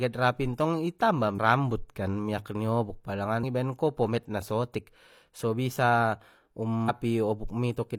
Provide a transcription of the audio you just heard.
get rapi ntong i tamba rambut kan miak ni obuk palanga i baen ko pomade na sotik so bisa um rapi obuk mi tokinnai